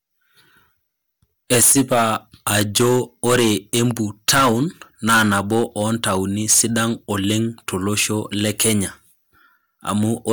Esipa ajo ore Embu taun naa nabo o ntauni sidan oleng' tolosho le Kenya, amu